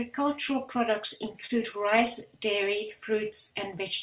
agricultural products include rice, dairy, fruits, and